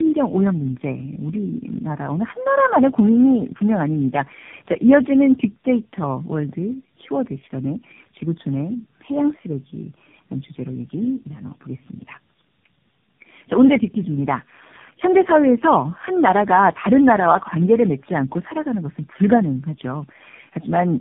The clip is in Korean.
환경 오염 문제, 우리나라 오늘 한 나라만의 고민이 분명 아닙니다. 자, 이어지는 빅데이터 월드 키워드 시간에 지구촌의 해양 쓰레기란 주제로 얘기 나눠보겠습니다. 자, 오늘의 빅퀴즈입니다. 현대 사회에서 한 나라가 다른 나라와 관계를 맺지 않고 살아가는 것은 불가능하죠. 하지만